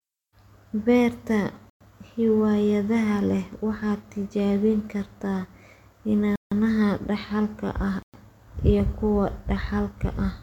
Beerta hiwaayadda leh waxay tijaabin kartaa iniinaha dhaxalka ah iyo kuwa dhaxalka ah.